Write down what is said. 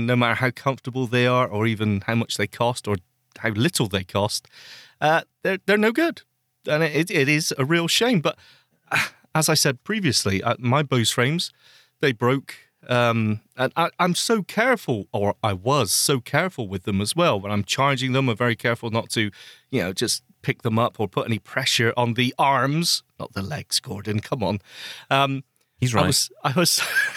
no matter how comfortable they are, or even how much they cost, or how little they cost, uh, they're they're no good, and it it is a real shame. But as I said previously, uh, my Bose frames they broke um, and I, am so careful, or I was so careful with them as well. When I'm charging them, I'm very careful not to, you know, just pick them up or put any pressure on the arms, not the legs. Gordon, come on. Um, He's right. I was, I was,